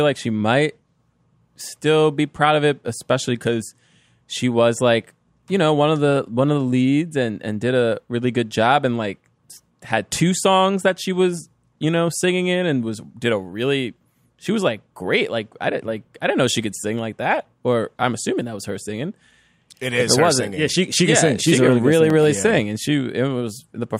like she might still be proud of it, especially because she was like you know one of the one of the leads and and did a really good job and like had two songs that she was you know singing in and was did a really she was like great like I didn't like I didn't know she could sing like that or I'm assuming that was her singing it is. It wasn't. Singing. Yeah, she she can yeah, sing. She's she a really really, really yeah. sing, and she it was the